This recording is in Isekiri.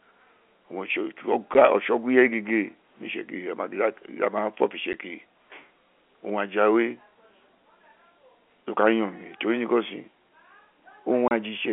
owun re tse otsogua ireye gege ni itsekiri we gin a magin di aa fi ofo itsekiri we owun aja we do ka yon mi to ri nike sin owun aja